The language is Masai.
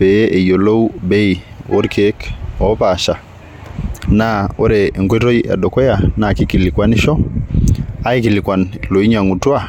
pee eyiolou bei orkiek opasha naa ore enkoitoi edukuya naa kikilikwanisho aikilikwan iloinyiangutua